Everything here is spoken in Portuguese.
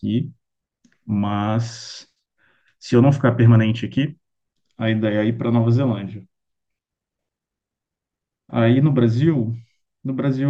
aqui, mas se eu não ficar permanente aqui, a ideia é ir para Nova Zelândia. Aí no Brasil, no Brasil